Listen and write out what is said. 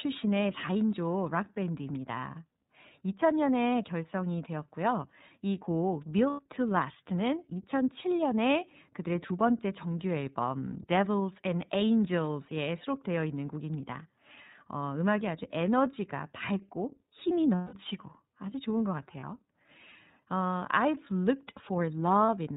출신의 4인조 락밴드입니다. 2000년에 결성이 되었고요. 이 곡 Built to Last는 2007년에 그들의 두 번째 정규 앨범 Devils and Angels에 수록되어 있는 곡입니다. 어, 음악이 아주 에너지가 밝고 힘이 넘치고 아주 좋은 것 같아요. Uh, I've looked for love in